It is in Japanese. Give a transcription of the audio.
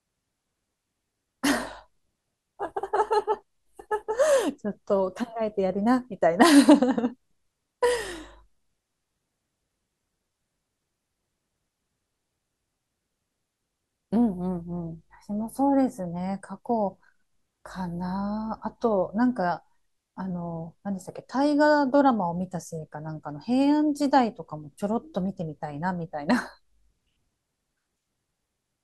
ちょっと考えてやりな、みたいな。うんうんうん。私もそうですね。過去かな。あと、なんか、あの、何でしたっけ、大河ドラマを見たせいかなんかの平安時代とかもちょろっと見てみたいな、みたいな